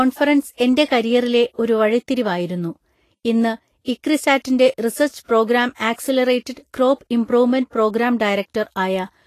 conference എൻ്റെ കരിയറിലെ ഒരു വഴിത്തിരിവായിരുന്നു, ഇന്ന് ഇക്രിസാറ്റിൻ്റെ research programme accelerated crop improvement programme director ആയ